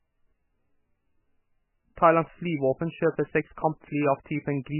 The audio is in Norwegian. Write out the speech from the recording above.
Thailands flyvåpen kjøper seks kampfly av typen